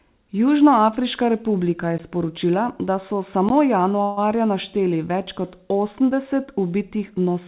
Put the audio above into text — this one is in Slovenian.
Južnoafriška republika je sporočila, da so samo januarja našteli več kot osemdeset ubitih